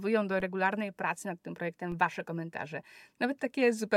do regularnej pracy nad tym projektem Wasze komentarze, nawet takie zupełnie